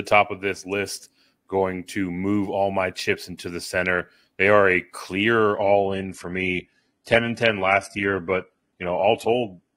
top of this list. Going to move all my chips into the center. They are a clear all in for me. 10 and 10 last year, but you know, all told,